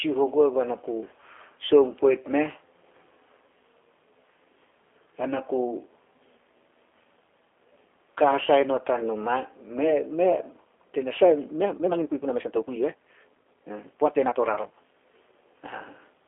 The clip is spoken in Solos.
oguo bai na ku sioung poit meh bai na ku ka sai not ai numa, mei- mei, tanasah mei a- mei mangin kui puna mes an tokui yu eh. Poat tena to rarao.